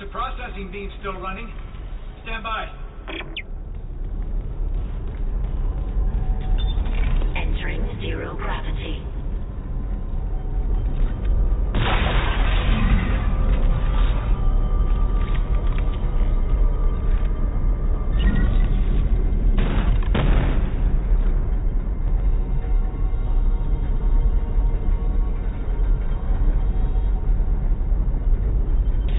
the processing beam's still running. Stand by. Entering zero gravity.